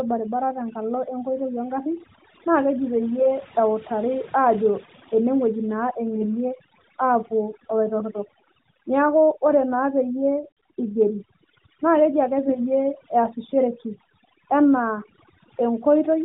orbaribaribara tenkoitoi oo garrin naa keji peyie eutari aajo enewueji engelie aapuo oloitokitok.